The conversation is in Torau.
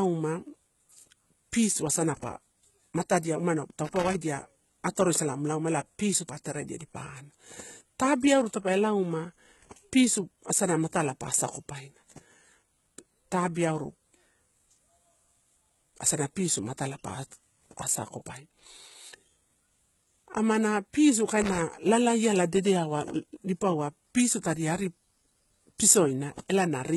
ma pisu asana pa matadia umano taupe waidia atorosala mu lauma ela pusi pa teredia dipa ana. Tabi auru tape lau ma pisu asana matala pa asakopaina, tabi auru asa na pisu maatala pa asakopaina. Amana pisu kaina lalaiala dedeawa pisu tadi ari pisoina, ela na